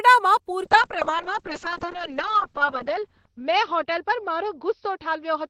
ઓરડામાં પૂરતા પ્રમાણમાં પ્રસાધનો ન આપવા બદલ મેં હોટલ પર મારો ગુસ્સો ઠાલવ્યો